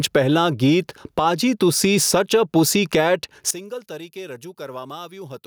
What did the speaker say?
પહેલાં ગીત 'Paaji Tussi such a pussycat' single તરીકે રજૂ કરવામાં આવ્યું